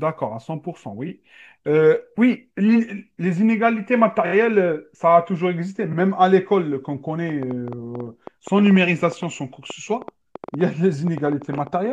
d'accord à 100%, oui. Euh, oui, l'i- les inégalités matérielles, euh, ça a toujours existé. Même à l'école euh, qu'on connaît, euh, sans numérisation, sans quoi que ce soit, il y a des inégalités matérielles.